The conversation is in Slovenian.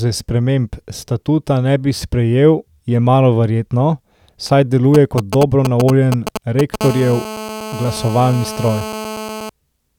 sprememb statuta ne bi sprejel je malo verjetno, saj deluje kot dobro naoljen rektorjev glasovalni stroj.